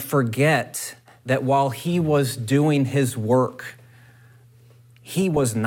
forget that while he was doing his work he was